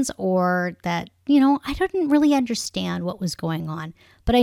or that, you know, I didn't really understand what was going on, but I